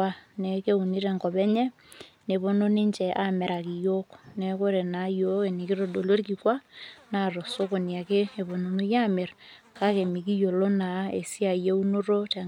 neeku keuni tenkop enye, neepuonu ninche aamiraki iyiook, neeku ore naa iyiook enikitodolio orkikua naa tosokoni ake epuonunui aaamir, kake ikiyiolo naa esiia eunoto